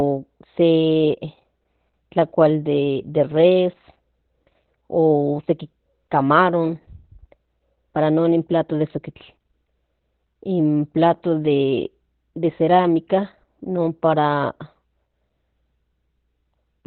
para se tlakual de de res o seki camaron para in non in plato de sukitl in plato de cerámica non para